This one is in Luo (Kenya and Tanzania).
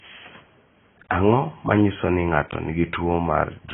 Ang�o ma nyiso ni ng�ato nigi tuo mar